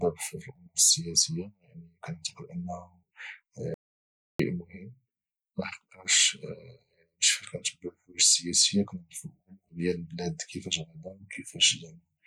في الامور السياسية يعني كنعتاقد ان شيئ مهم لحقاش فاش كنتبعو الحوايج السياسية كنعرفو الامور ديال البلاد كفاش غادا وكفاش